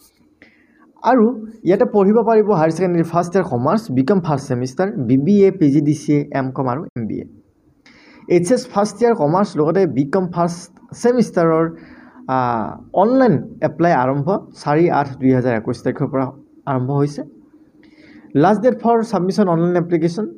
আৰু ইয়াতে পঢ়িব পাৰিব higher secondary first year commerce B com first semester B B A P G D C A M com আৰু M B A H S first year commerce লগতে B com first ছেমিষ্টাৰৰ online apply আৰম্ভ চাৰি আঠ দুই হাজাৰ একৈছ তাৰিখৰ পৰা আৰম্ভ হৈছে last date for submission online application